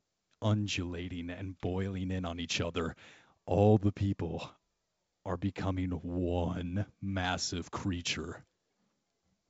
undulating and boiling in on each other. All the people are becoming one massive creature.